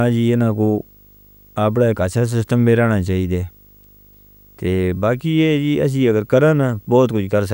جی انہاں کو اپنا ایک اچھا سسٹم میرا نا چاہیے دے تے باقی یہ جی اسیں اگر کرنا بہت کچھ کر